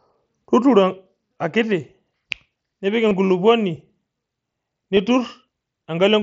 Tuturo akiti nipik enkulupuok nituru enkalo